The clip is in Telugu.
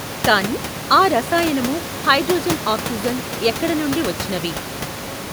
కానీ ఆ రసాయనము హైడ్రోజన్ ఆక్సిజన్ ఎక్కడ నుండి వచ్చినవి?